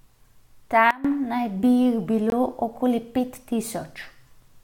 Tam naj bi jih bilo okoli pet tisoč.